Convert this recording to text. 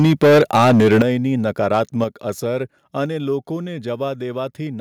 પર આ નિર્ણયની નકારાત્મક અસર અને લોકોને જવા દેવાથી